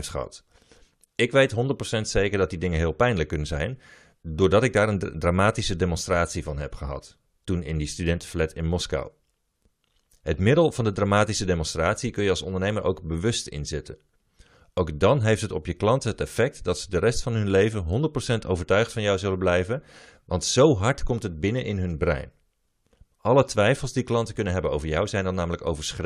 gehad. Ik weet 100% zeker dat die dingen heel pijnlijk kunnen zijn, doordat ik daar een dramatische demonstratie van heb gehad, toen in die studentenflat in Moskou. Het middel van de dramatische demonstratie kun je als ondernemer ook bewust inzetten. Ook dan heeft het op je klanten het effect dat ze de rest van hun leven 100% overtuigd van jou zullen blijven, want zo hard komt het binnen in hun brein. Alle twijfels die klanten kunnen hebben over jou zijn dan namelijk overschreven